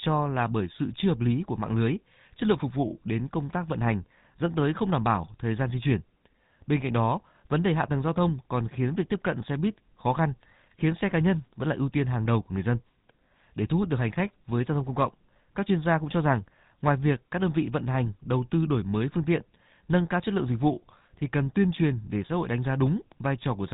cho là bởi sự chưa hợp lý của mạng lưới, chất lượng phục vụ đến công tác vận hành dẫn tới không đảm bảo thời gian di chuyển. Bên cạnh đó, vấn đề hạ tầng giao thông còn khiến việc tiếp cận xe buýt khó khăn, khiến xe cá nhân vẫn là ưu tiên hàng đầu của người dân. Để thu hút được hành khách với giao thông công cộng, các chuyên gia cũng cho rằng ngoài việc các đơn vị vận hành đầu tư đổi mới phương tiện, nâng cao chất lượng dịch vụ thì cần tuyên truyền để xã hội đánh giá đúng vai trò của giao